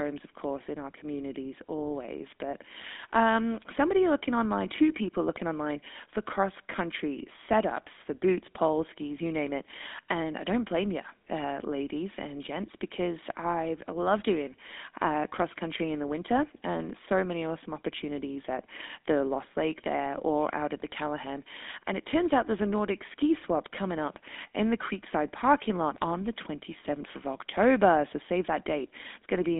homes, of course, in our communities always. But um, somebody looking online, two people looking online for cross country setups for boots, poles, skis, you name it. And I don't blame you uh, ladies and gents, because I love doing uh, cross country in the winter and so many awesome opportunities at the Lost Lake there or out at the Callaghan. And it turns out there's a Nordic ski swap coming up in the Creekside parking lot on the 27th of October. So save that date. It's going to be